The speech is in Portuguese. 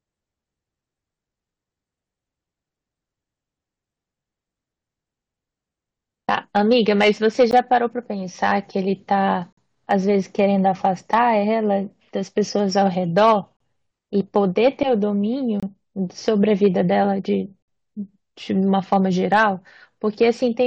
Tá, amiga, mas você já parou para pensar que ele tá, às vezes, querendo afastar ela das pessoas ao redor e poder ter o domínio sobre a vida dela, de uma forma geral, porque assim tem